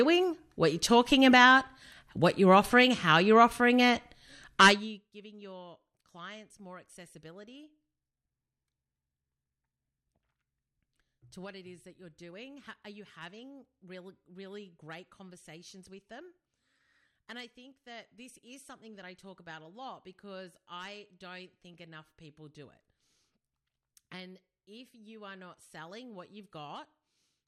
doing what you're talking about what you're offering how you're offering it are you giving your clients more accessibility to what it is that you're doing are you having real really great conversations with them and I think that this is something that I talk about a lot because I don't think enough people do it. And if you are not selling what you've got,